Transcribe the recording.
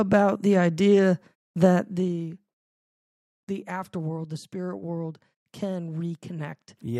about the idea that the the afterworld, the spirit world can reconnect yeah.